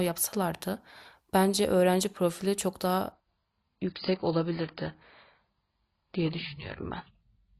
yapsalardı, bence öğrenci profili çok daha yüksek olabilirdi diye düşünüyorum ben.